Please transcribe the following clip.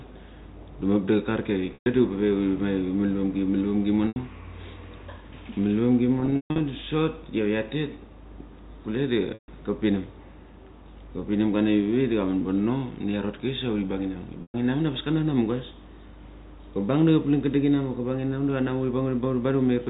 Da mepda karik kiavik da hupe huri melpemgi, melpemgi inono melpemgi mono dasot. Kiave kiatet, kule da kapinemga nai vik da kamen pono menia rotki, sa huri bangi namek. Huri bangi namek da angabas klan kana munggas. Kabang da kaplen kedengi, kabang inamak da kanamu huri bangibang da humeir pea